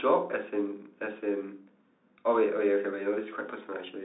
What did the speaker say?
job as in as in oh wait wait oh wait okay this is quite personal actually